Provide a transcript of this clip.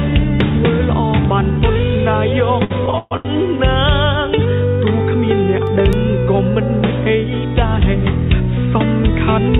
្វើល្អបានពុនណាយកប៉ុនណាទូគ្មានអ្នកដឹងក៏មិនហេដែរសំខាន់